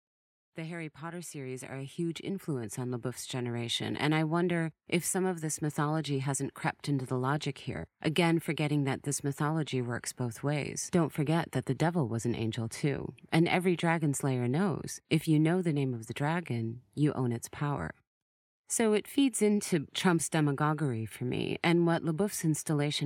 the Harry Potter series are a huge influence on LaBeouf's generation, and I wonder if some of this mythology hasn't crept into the logic here, again forgetting that this mythology works both ways. Don't forget that the devil was an angel too, and every dragon slayer knows if you know the name of the dragon, you own its power. So it feeds into Trump's demagoguery for me, and what LaBeouf's installation